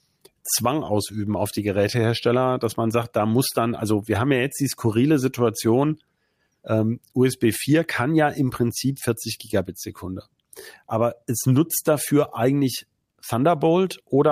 Zwang ausüben auf die Gerätehersteller, dass man sagt, da muss dann, also wir haben ja jetzt die skurrile Situation, ähm, USB 4 kann ja im Prinzip 40 Gigabit Sekunde. Aber es nutzt dafür eigentlich Thunderbolt oder